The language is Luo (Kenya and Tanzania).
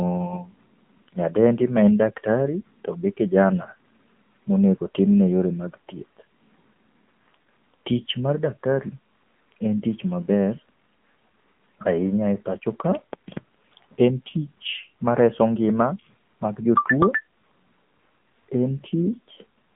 nyadendi ma en daktari togi kijana monego otimne yore mag thieth. Tich mar daktari en tich maber ahinya e pachoka, en tich mareso ngima mag jotuo. En tich